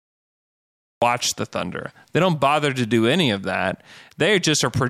watch the Thunder. They don't bother to do any of that. They just are